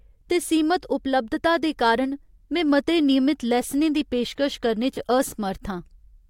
ते सीमत उपलब्धता दे कारण, में मते नियमत लैसनें दी पेशकश करने च असमर्थ आं।